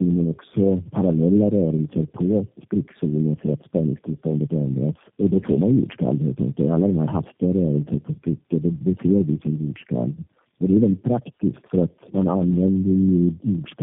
men också parallella rörelser på sprickzoner för att spänningstillståndet ändras och då får man jordskalv helt enkelt. Alla de här hastiga rörelser på sprickor, det, det ser vi som jordskalv. Och det är väldigt praktiskt för att man använder ju jordskalven